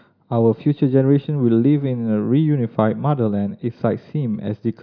our future generation will live in a reunified motherland it cites him as